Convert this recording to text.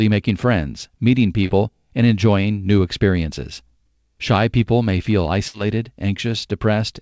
making friends, meeting people, and enjoying new experiences. Shy people may feel isolated, anxious, depressed,